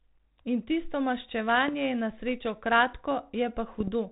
In tisto maščevanje je na srečo kratko, je pa hudo.